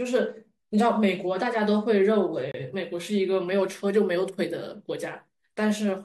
是你知道，美国大家都会认为美国是一个没有车就没有腿的国家，但是华